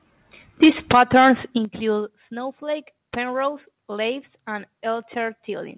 These patterns include snowflake, Penrose, Laves and Altair tilings.